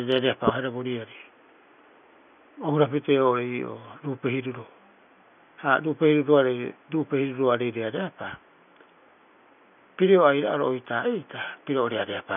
reareapaa'oehara bo riari, o hurapitee oo'ore ii'oo rupe hiruro. Ha ruupe hiruroa, ha ruupe hiruroarei reareapaa, pirio aira'oro oitaa'iita piro o reareapaabohara